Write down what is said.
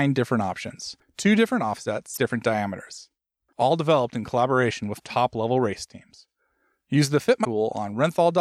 different options, two different offsets, different diameters, all developed in collaboration with top-level race teams. Use the Fit tool on renthal.com